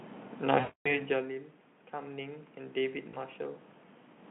Nasir Jalil Kam Ning and David Marshall